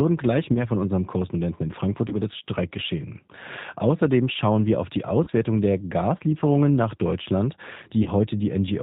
hören gleich mehr von unserem Korrespondenten in Frankfurt über das Streikgeschehen. Außerdem schauen wir auf die Auswertung der Gaslieferungen nach Deutschland, die heute die NGO